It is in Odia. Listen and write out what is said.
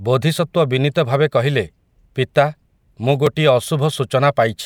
ବୋଧିସତ୍ୱ ବିନୀତଭାବେ କହିଲେ, ପିତା, ମୁଁ ଗୋଟିଏ ଅଶୁଭ ସୂଚନା ପାଇଛି